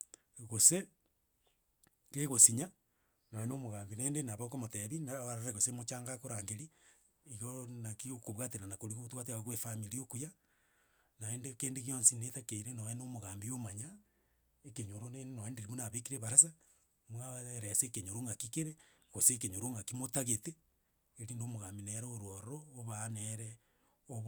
gose kegosinya, nonye na omogambi rende nabo okomotebia na arore gose mochango akorangeria igooo naki okobwaterana koria twateba bwa efamili okuya, naende kende gionsi netakeire nonye na omogambi omanya ekenyoro rende nonye ndiri abekire ebarasa, mwaeresa ekenyoro ng'aki kere, gose ekenyoro ng'aki motagete, eri na omogambi nere orwo ororo, obaa nere